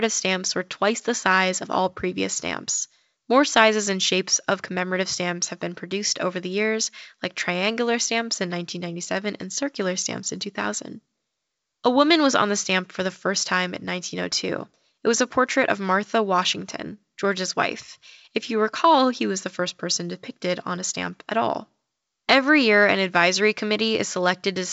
stamps were twice the size of all previous stamps. More sizes and shapes of commemorative stamps have been produced over the years, like triangular stamps in 1997 and circular stamps in 2000. A woman was on the stamp for the first time in 1902. It was a portrait of Martha Washington, George's wife. If you recall, he was the first person depicted on a stamp at all. Every year, an advisory committee is selected to